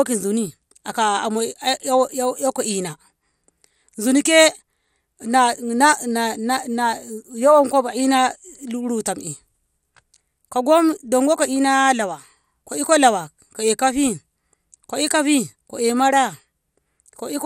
ki Zuni aka aka amoi 'ya 'yai ko Ina zunike na nah na- na- na- na yo wankobu Ina na rutam'i ko dongo ko ina lawa ko iko lawa ko'e kafi ko'e kafi ko 'yae Mara ko iko